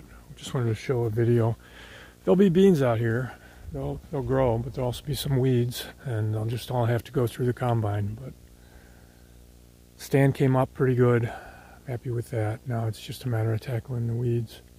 I just wanted to show a video. There'll be beans out here. They'll, they'll grow, but there'll also be some weeds, and they'll just all have to go through the combine. But stand came up pretty good. I'm happy with that. Now it's just a matter of tackling the weeds.